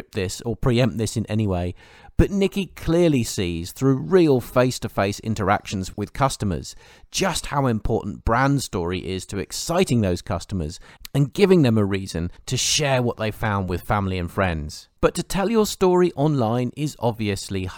this or preempt this in any way, but Nikki clearly sees through real face to face interactions with customers just how important brand story is to exciting those customers and giving them a reason to share what they found with family and friends. But to tell your story online is obviously